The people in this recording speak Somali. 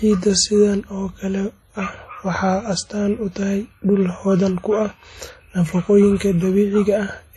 Ciidda sidan oo kale ah waxay astaan u tahay dhul hodan ku ah nafaqooyinka dabiiciga ah